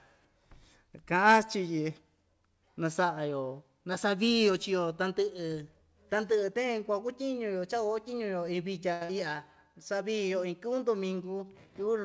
ka'an‑chi tyi nasa'a‑yo nasaviio chii‑yo tandɨ'ɨ tandɨ'ɨ ten kuakutyiñu‑yo cha‑kuakutyiñu‑yo iin vitya i'ya sa'a vii‑yo iin kɨvɨ ndominku kɨvɨ